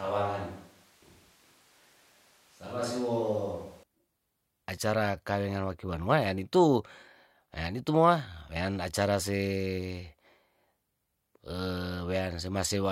sawangan samasiwo acara kawengan waki wanua ya nitu, ya nitu moa wean acara se masewa